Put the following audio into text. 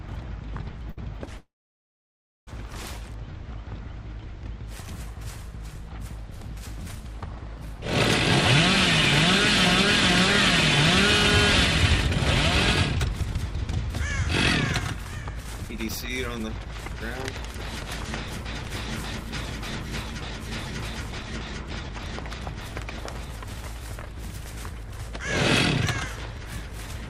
DC on the ground.